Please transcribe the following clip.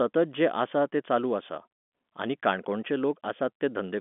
सतत जें आसा तें चालू आसा. आनी काणकोणचे लोक आसात ते धंदे